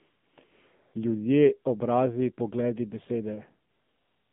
Ljudje, obrazi, pogledi, besede.